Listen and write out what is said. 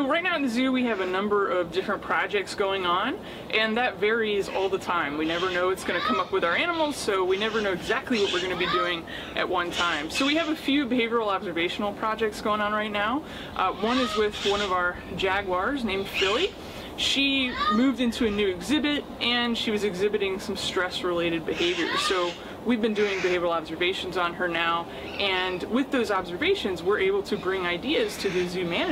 right now in the zoo we have a number of different projects going on and that varies all the time. We never know what's going to come up with our animals so we never know exactly what we're going to be doing at one time. So we have a few behavioral observational projects going on right now. Uh, one is with one of our jaguars named Philly she moved into a new exhibit and she was exhibiting some stress related behaviors. So We've been doing behavioral observations on her now, and with those observations, we're able to bring ideas to the zoo